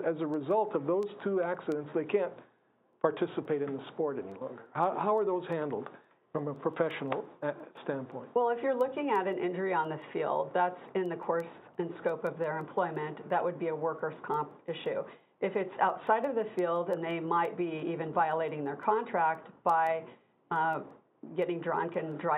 as a result of those two accidents, they can't participate in the sport any longer. How, how are those handled? from a professional uh, standpoint? Well, if you're looking at an injury on the field, that's in the course and scope of their employment. That would be a workers' comp issue. If it's outside of the field and they might be even violating their contract by uh, getting drunk and